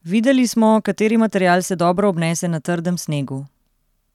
Videli smo, kateri material se dobro obnese na trdem snegu.